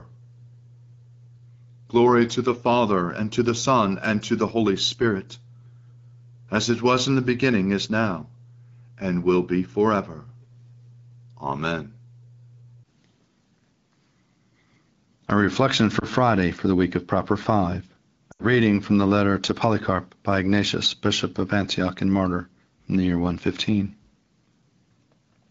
Glory to the Father, and to the Son, and to the Holy Spirit as it was in the beginning, is now, and will be forever. Amen. A reflection for Friday for the week of Proper Five. reading from the letter to Polycarp by Ignatius, Bishop of Antioch and Martyr, in the year 115.